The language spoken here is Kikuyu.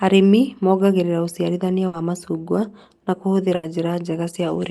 Arĩmi mongagĩrĩra ũciarithania wa macungwa na kũhũthĩra njĩra njega cia